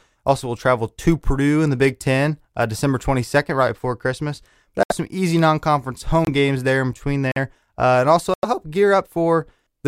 Also, we'll travel to Purdue in the Big Ten uh, December 22nd, right before Christmas. But some easy non conference home games there in between there. Uh, and also, help gear up for the